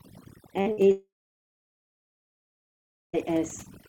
N A I S